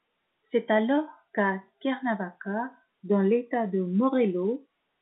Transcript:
C'est alors qu'à Cuernavaca dans l'État de Morelos